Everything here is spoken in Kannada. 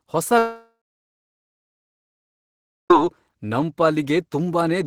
ಹೊಸ ನಮ್ ಪಾಲಿಗೆ ತುಂಬಾನೇ